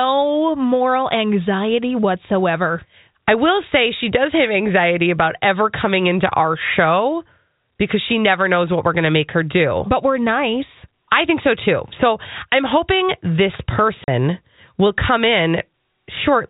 no moral anxiety whatsoever. I will say she does have anxiety about ever coming into our show because she never knows what we're going to make her do. But we're nice. I think so too. So I'm hoping this person will come in shortly,